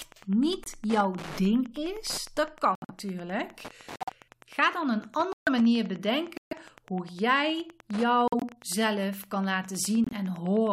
echt niet jouw ding is, dat kan natuurlijk. Ga dan een andere manier bedenken hoe jij jouzelf kan laten zien en horen.